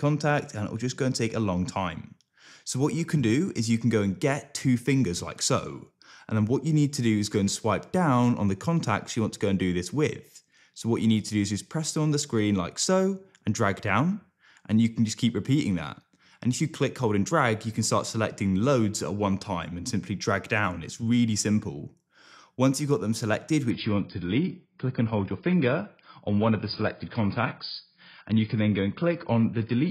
contact and it will just go and take a long time. So what you can do is you can go and get two fingers like so, and then what you need to do is go and swipe down on the contacts you want to go and do this with. So what you need to do is just press them on the screen like so and drag down and you can just keep repeating that. And if you click, hold and drag, you can start selecting loads at one time and simply drag down. It's really simple. Once you've got them selected, which you want to delete, click and hold your finger on one of the selected contacts. And you can then go and click on the delete